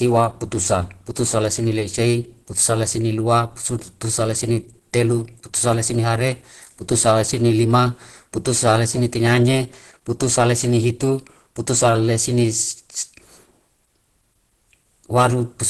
siwa, putusa. putusa laseni leisei, putusa laseni lua, putusa laseni telu, putusa laseni hale, putusa laseni lima, putusa laseni tinaine, putusa laseni hitu, putusa laseni waru,